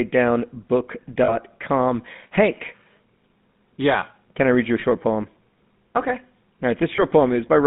turtlesallthewaydownbook.com. Hank. Yeah. Can I read you a short poem? Okay. All right, this short poem is by